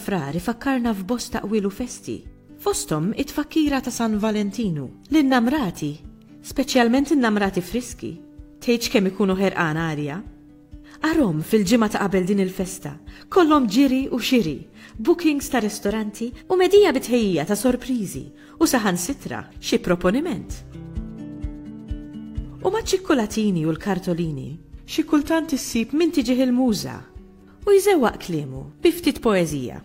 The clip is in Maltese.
frari fakkarna f'bosta qwilu festi. Fostom it-fakkira ta' San Valentinu, l-innamrati, speċjalment innamrati friski, tgħidx kemm ikunu ħerqan arja. Arom fil-ġimma ta' qabel din il-festa, kollom ġiri u xiri, bookings ta' ristoranti u medija bitħejja ta' sorprizi u saħan sitra xi proponiment. U ma' ċikkolatini u l-kartolini, xi kultant issib min tiġi il-muża u jżewaq klimu biftit poezija.